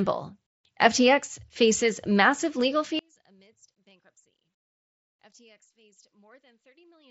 nimble. FTX faces massive legal fees amidst bankruptcy. FTX faced more than $30 million